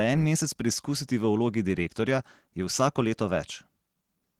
en mesec preizkusiti v vlogi direktorja, je vsako leto več.